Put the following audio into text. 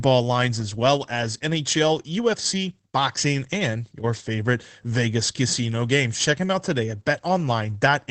lines as well as NHL, UFC, boxing, and your favorite Vegas casino games. Check them out today at betonline.ag